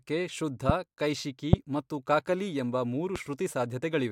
ಇದಕ್ಕೆ ಶುದ್ಧ, ಕೈಶಿಕೀ ಮತ್ತು ಕಾಕಲೀ ಎಂಬ ಮೂರು ಶ್ರುತಿ ಸಾಧ್ಯತೆಗಳಿವೆ.